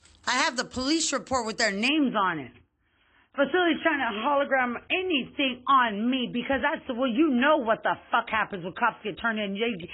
I have the police report with their names on it. Facility trying to hologram anything on me because that's well, you know what the fuck happens when cops get turned in. You,